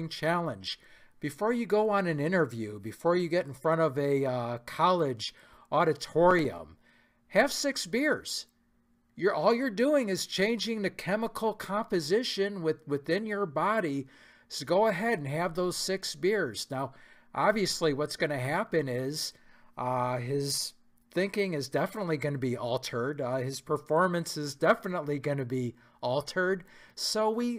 challenge. Before you go on an interview, before you get in front of a uh, college auditorium, have six beers you're all you're doing is changing the chemical composition with, within your body. So go ahead and have those six beers. Now, obviously, what's going to happen is uh, his thinking is definitely going to be altered. Uh, his performance is definitely going to be altered. So we